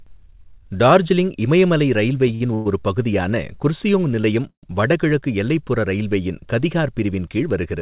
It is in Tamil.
டார்ஜிலிங் இமயமலை இரயில்வேயின் பகுதியான குர்சியோங் நிலையம் வடகிழக்கு எல்லைப்புற இரயில்வேயின் கதிஹார் பிரிவின் கீழ் வருகிறது.